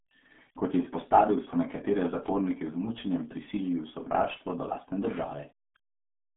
Kot je izpostavil, so nekatere zapornike z mučenjem prisilili v sovraštvo do lastne države.